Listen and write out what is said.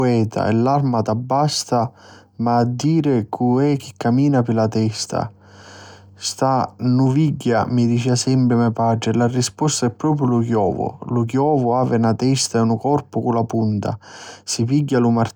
pueta e l'arma t'abbasta m'hai a diri cu' è chi camina pi la testa. Sta nnuvinagghia mi la dicia sempri me patri e la risposta è propriu lu chiovu. Lu chiovu havi na testa e un corpu cu la punta. Si pigghiu lu